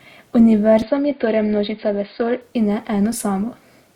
Univerzum je torej množica vesolj, in ne eno samo.